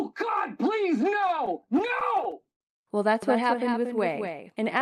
God, please, no! No! Well, that's what happened with Wei. And after